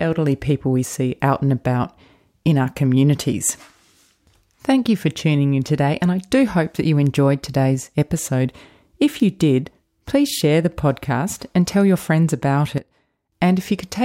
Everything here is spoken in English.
elderly people we see out and about in our communities? Thank you for tuning in today, and I do hope that you enjoyed today's episode. If you did, please share the podcast and tell your friends about it. And if you could take